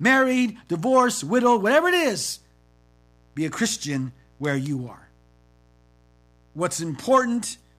married, divorced, widowed, whatever it is, be a Christian where you are. What's important,